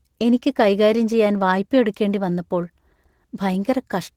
എനിക്ക് കൈകാര്യം ചെയ്യാൻ വായ്പയെടുക്കേണ്ടി വന്നപ്പോൾ ഭയങ്കര കഷ്ടം